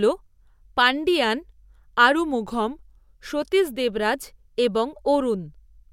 পাণ্ডিয়ান, আরুমুঘম, সতীশ দেবরাজ, এবং, অরুণ